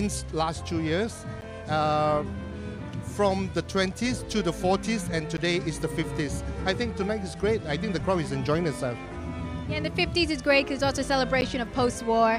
since last two years. Uh, from the 20s to the 40s and today is the 50s. I think tonight is great. I think the crowd is enjoying itself. Yeah, and the 50s is great because it's also a celebration of post-war.